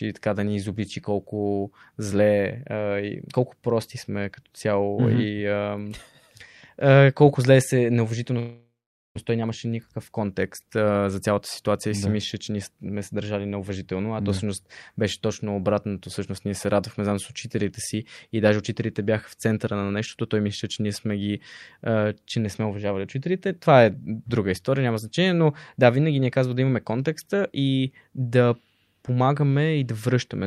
така да ни изобличи колко зле а, и колко прости сме като цяло mm-hmm. и а, е, колко зле се неуважително той нямаше никакъв контекст а, е, за цялата ситуация и си да. мислеше, че ние сме се държали неуважително, а то да. всъщност беше точно обратното. Всъщност ние се радвахме заедно с учителите си и даже учителите бяха в центъра на нещото. Той мислеше, че ние сме ги, а, е, че не сме уважавали учителите. Това е друга история, няма значение, но да, винаги ние казва да имаме контекста и да помагаме и да връщаме.